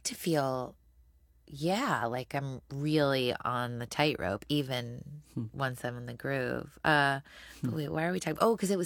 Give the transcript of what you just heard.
to feel, yeah, like I'm really on the tightrope, even hmm. once I'm in the groove. Uh, hmm. wait, why are we talking? Oh, because it was